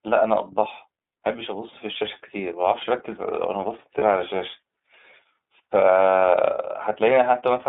لا انا اطبعها ما بحبش ابص في الشاشه كتير ما بعرفش اركز وانا ببص كتير على الشاشه فهتلاقيني حتى مثلا